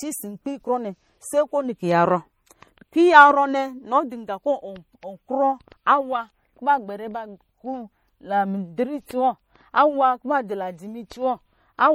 Ci ɔsɔ nkpi krɔ nɛ se kɔ ɔnu kiyarɔ, kiyarɔ nɛ inɔ du nga kɔ ɔn ɔnkrɔ awa kɔ ba gbɛrɛ ba ku ba du midziri itsi wɔ, awa kɔ ba du lajimi itsi wɔ